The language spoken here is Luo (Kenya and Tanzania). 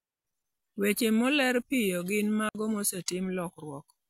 Weche moler piny gin mago ma osetimne lokruok.